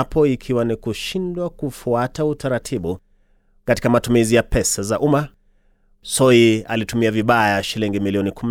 ikiwa ni kushindwa kufuata utaratibu katika matumizi ya pesa za umma. Soi alitumia vibaya shilingi milioni